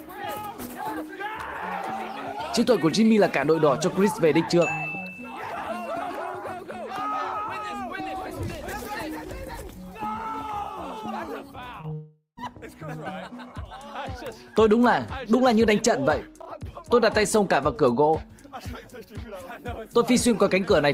Chiến thuật của Jimmy là cả đội đỏ cho Chris về đích trước. Tôi đúng là, đúng là như đánh trận vậy. Tôi đặt tay xông cả vào cửa gỗ. Tôi phi xuyên qua cánh cửa này